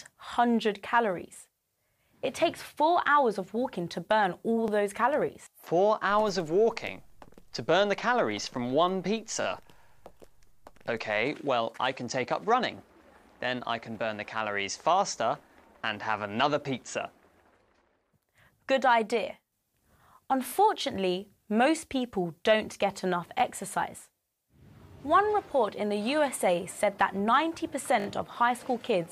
800 calories. It takes four hours of walking to burn all those calories. Four hours of walking to burn the calories from one pizza. OK, well, I can take up running. Then I can burn the calories faster and have another pizza. Good idea. Unfortunately, most people don't get enough exercise. One report in the USA said that 90% of high school kids